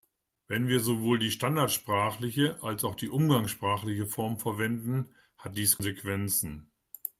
Wenn wir sowohl die standardsprachliche als auch die umgangssprachliche Form verwenden, hat dies Konsequenzen.